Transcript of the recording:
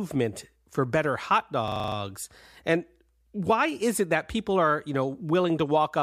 movement for better hot dogs. And why is it that people are, you know, willing to walk